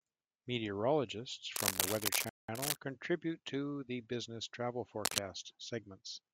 Meteorologists from The Weather Channel contribute to the "Business Travel Forecast" segments.